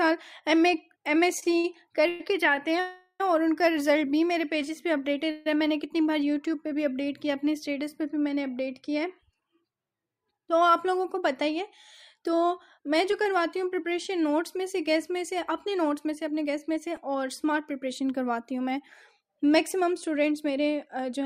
साल M A M S C करके जाते हैं और उनका रिज़ल्ट भी मेरे पेजेस पे अपडेटेड है मैंने कितनी बार यूट्यूब पे भी अपडेट किया अपने स्टेटस पे भी मैंने अपडेट किया है तो आप लोगों को पता ही है तो मैं जो करवाती हूँ प्रिपरेशन नोट्स में से गैस में से अपने नोट्स में से अपने गैस में से और स्मार्ट प्रिपरेशन करवाती हूँ मैं मैक्सिमम स्टूडेंट्स मेरे जो